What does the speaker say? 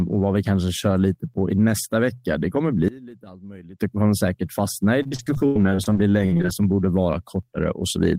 och vad vi kanske kör lite på i nästa vecka. Det kommer bli lite allt möjligt. Det kommer säkert fastna i diskussioner som blir längre, som borde vara kortare och så vidare